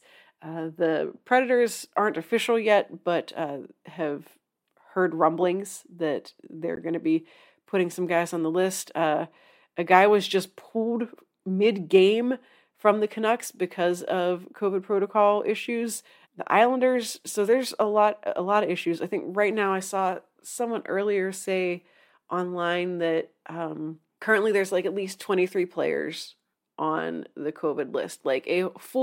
uh, the predators aren't official yet, but uh, have heard rumblings that they're going to be putting some guys on the list. Uh, a guy was just pulled mid game from the Canucks because of COVID protocol issues. The Islanders, so there's a lot, a lot of issues. I think right now I saw someone earlier say online that um, currently there's like at least 23 players on the COVID list. Like a